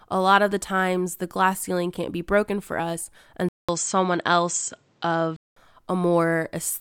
a lot of the times the glass ceiling can't be broken for us until someone else of a more